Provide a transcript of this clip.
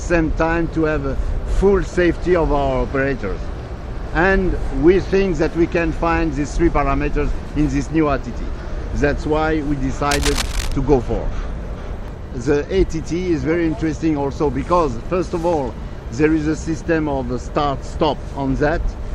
same time to have a full safety of our operators. And we think that we can find these three parameters in this new attitude. That's why we decided to go for. The ATT is very interesting also because, first of all, there is a system of start-stop on that,